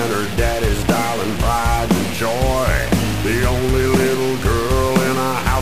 her dad